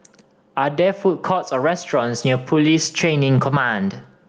are there food courts or restaurants near Police Training Command